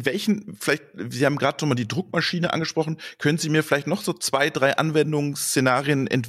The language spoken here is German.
welchen, vielleicht, Sie haben gerade schon mal die Druckmaschine angesprochen, können Sie mir vielleicht noch so zwei, drei Anwendungsszenarien